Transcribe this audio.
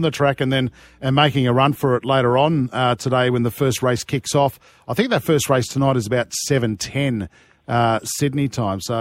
the track, and then and making a run for it later on uh, today when the first race kicks off. I think that first race tonight is about seven ten uh, Sydney time. So